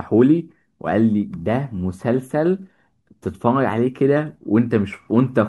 رشحهولي وقال لي ده مسلسل تتفرج عليه كده وانت مش وانت